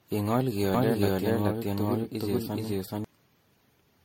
ing'ol kiholela tienwogik tugul ichezoni